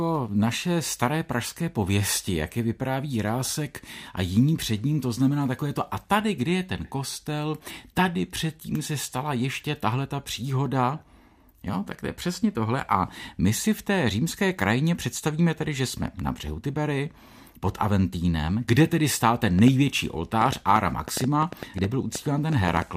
jako naše staré pražské pověsti, jak je vypráví Rásek a jiní před ním, to znamená takové to a tady, kde je ten kostel, tady předtím se stala ještě tahle ta příhoda, Jo, tak to je přesně tohle. A my si v té římské krajině představíme tedy, že jsme na břehu Tibery, pod Aventínem, kde tedy stál ten největší oltář Ara Maxima, kde byl uctíván ten Herakles